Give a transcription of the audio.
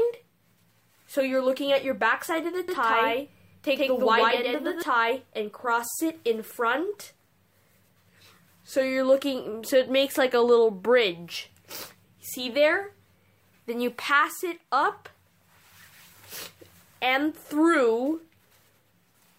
so you're looking at your backside of the tie, take the wide end of the tie and cross it in front. So you're looking, so it makes like a little bridge. See there? Then you pass it up and through